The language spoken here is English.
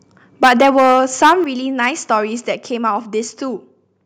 but there were some really nice stories that came off this too